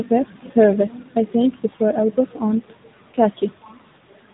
best service, I think, before I put on khaki.